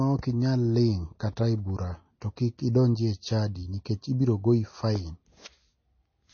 ma ok inyal ling kata e bura to kik indonji e chadi nikech ibiro goyi fain.